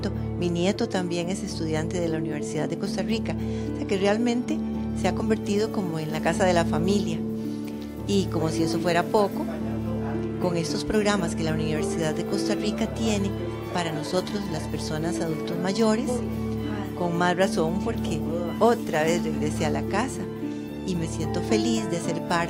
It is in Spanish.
mi nieto también es estudiante de la Universidad de Costa Rica. O sea que realmente se ha convertido como en la casa de la familia. Y como si eso fuera poco, con estos programas que la Universidad de Costa Rica tiene para nosotros las personas adultos mayores, con más razón porque otra vez regresé a la casa y me siento feliz de ser parte